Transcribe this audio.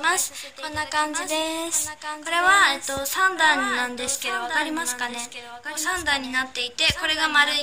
介させていただきますこんな感じですこれは、えっと、3段なんですけど分かりますかねこう3段になっ